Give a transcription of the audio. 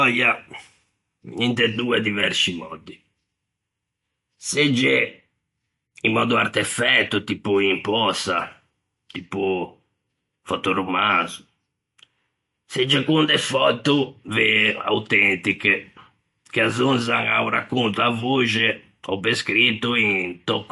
stöia, inte doe diversci mòddi. Segge in mòddo artefæto, tipo in pösa, tipo fötoromanzo, segge con de föto vee autentiche, che azzonzan a-o racconto à voxe ò pe scrito un tòcco